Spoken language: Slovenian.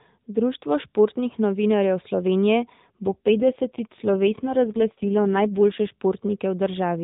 Društvo športnih novinarjev Slovenije bo petdesetič slovesno razglasilo najboljše športnike v državi.